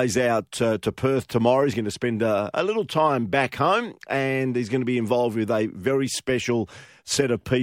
out uh, to Perth tomorrow. He's going to spend a, uh, a little time back home and he's going to be involved with a very special set of